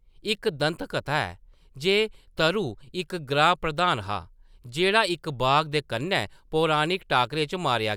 इक दंतकथा ऐ जे तरु इक ग्रां- प्रधान हा जेह्‌‌ड़ा इक बाघ दे कन्नै पौराणक टाकरे च मारेआ